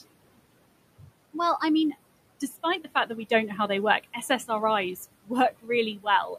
Well, I mean, despite the fact that we don't know how they work, SSRIs work really well